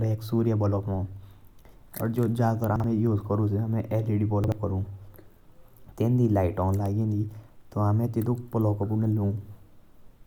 सूर्य bulb हा। और जो अमे जादा तर यूज़ करू से एलईडी बल्ब का यूज़